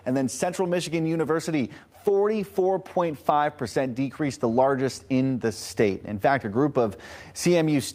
And then Central Michigan University, 44.5% decrease, the largest in the state. In fact, a group of CMU